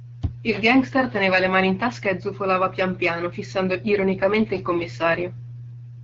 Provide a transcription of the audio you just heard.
Il gangster teneva le mani in tasca e zufolava pian piano, fissando ironicamente il commissario.